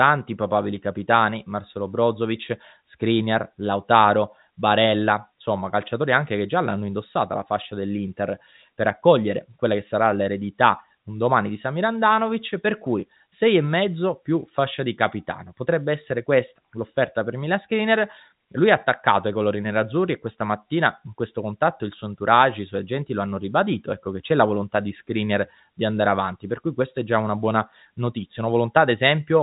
tanti probabili capitani, Marcelo Brozovic, Skriniar, Lautaro, Barella, insomma calciatori anche che già l'hanno indossata la fascia dell'Inter per accogliere quella che sarà l'eredità un domani di Samir Andanovic, per cui 6,5 più fascia di capitano. Potrebbe essere questa l'offerta per Mila Skriniar, lui è attaccato ai colori nerazzurri e questa mattina in questo contatto il suo entourage, i suoi agenti lo hanno ribadito, ecco che c'è la volontà di Screener di andare avanti, per cui questa è già una buona notizia, una volontà ad esempio